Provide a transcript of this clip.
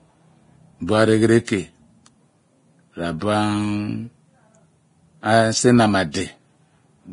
bio areghereke r'abua arinamade